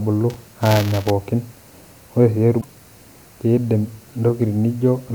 ebulu aanya pookin, ore sii keidim intokitin nijo